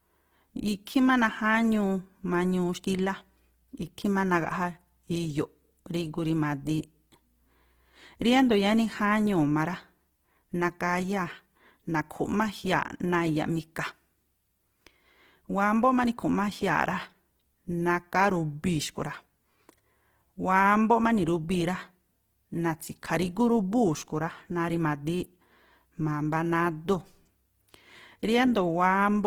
Ikhí má najáñuu mañuu xtílá, ikhí má nagaꞌjá iyo̱ꞌ rígu rimadííꞌ. Riándo̱ yáá nijáñuu̱ má rá, naka áyáa̱, na̱khu̱ꞌmájyaa̱ꞌ náa̱ iyaꞌ mika. Wámbóꞌ má ni̱khu̱ꞌmájyaa̱ꞌ rá, naka áru̱bii̱ xkui̱ rá, wámbóꞌ má ni̱rubii̱ rá, na̱tsikha̱rígú rúbúu̱ xkui̱ rá, náa̱ rimadíí jma̱a mbá nádóo̱. Riándo̱ wámbóꞌ